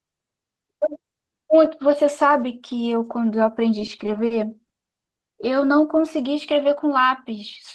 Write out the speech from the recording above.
Muito. Você sabe que eu, quando eu aprendi a escrever, eu não conseguia escrever com lápis,